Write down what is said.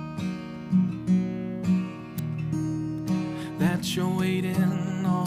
that you're waiting on